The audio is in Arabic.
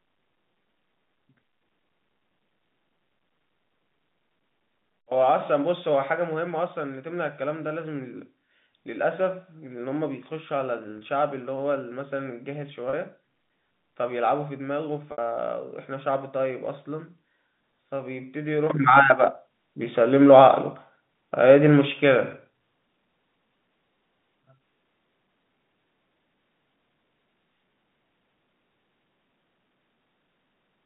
هو اصلا بص هو حاجة مهمة اصلا ان تمنع الكلام ده لازم ال- للاسف ان هم بيخشوا على الشعب اللي هو مثلا الجاهل شوية فبيلعبوا في دماغه فاحنا شعب طيب اصلا فبيبتدي يروح معاه بقى بيسلم له عقله آه، هي دي المشكلة